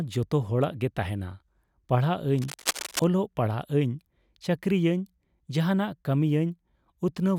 ᱡᱚᱛᱚ ᱦᱚᱲᱟᱜ ᱜᱮ ᱛᱟᱦᱮᱱᱟ, ᱯᱟᱲᱦᱟᱜ ᱟᱹᱧ, ᱚᱞᱚᱜ ᱯᱟᱲᱦᱟᱜ ᱟᱹᱧ, ᱪᱟᱹᱠᱨᱤᱭᱟᱹᱧ᱾ ᱡᱟᱦᱟᱱᱟᱜ ᱠᱟᱹᱢᱤᱹᱭᱟᱹᱧ, ᱩᱛᱱᱟᱹᱣᱟᱹᱧ